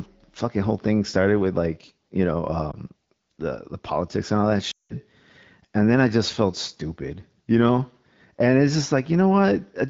fucking whole thing started with like you know um, the the politics and all that shit, and then I just felt stupid, you know. And it's just like you know what, I